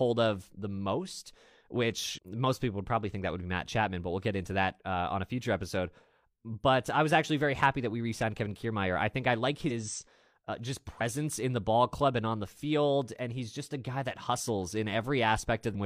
hold of the most, which most people would probably think that would be Matt Chapman, but we'll get into that uh, on a future episode. But I was actually very happy that we re signed Kevin Kiermaier. I think I like his his uh, just presence in the ball club and on the field. And he's just a guy that hustles in every aspect of which